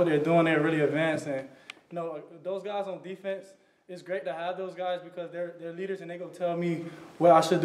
what they're doing. They're really advanced, and you know uh, those guys on defense. It's great to have those guys because they're they're leaders and they go tell me what I should